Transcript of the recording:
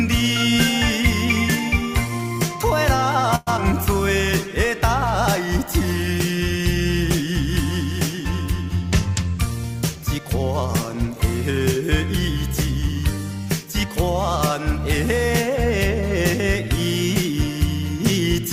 过。